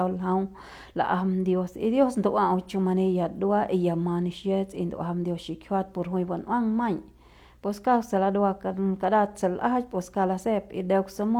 ljau la'ajam dios y dios ndu'ua'au chumani ya dua y ya ma nixets y ndu'uajam dios xikjuat por jui bun'uang maiñ pues kauk se larua karat se l'ajach pus kauk lasep y deuk se